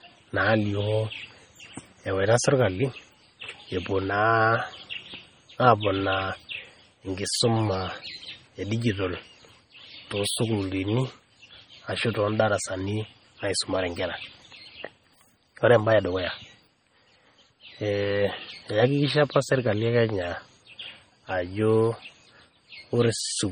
naalio epuo naa serkali epuo naa aponaa enkisuma e digital toosukulini ashuu toondarasani naisumare inkera ore embaye edukuya eeakikisha apa dukuya